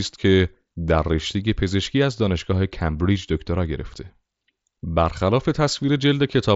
است که در رشته پزشکی از دانشگاه کمبریج دکترا گرفته. برخلاف تصویر جلد کتابهای